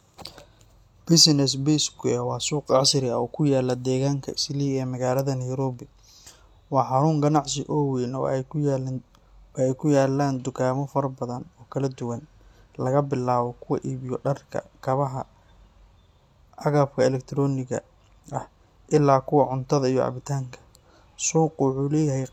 Business Bay Square waa suuq casri ah oo ku yaalla deegaanka Islii ee magaalada Nairobi. Waa xarun ganacsi oo weyn oo ay ku yaalliin dukaamo fara badan oo kala duwan, laga bilaabo kuwa iibiyo dharka, kabaha, agabka elektarooniga ah ilaa kuwa cuntada iyo cabitaanka. Suuqu wuxuu leeyahay